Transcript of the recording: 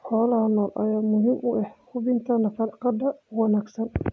Xoolaha nool ayaa muhiim u ah hubinta nafaqada wanaagsan.